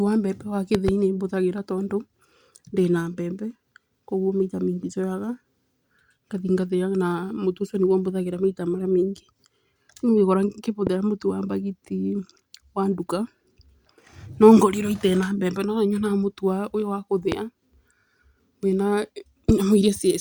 wa mbembe wa gĩthĩi nĩbũthagĩra, tondũ ndĩna mbembe, ũguo maita maingĩ njoyaga ngathi ngathĩaga na mũtu ũcio nĩguo bũthagĩra maita marĩa maingĩ, ũngĩkora ngĩbũthĩra mũtu wa mbagiti wa nduka nongorirwe ĩte na mbembe, no nĩnyonaga mũtu ũyũ wa gũthĩa wĩna nyamũ irĩa